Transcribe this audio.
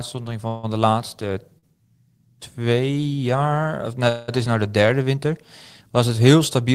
uitzondering van de laatste twee jaar, of nou, het is nou de derde winter, was het heel stabiel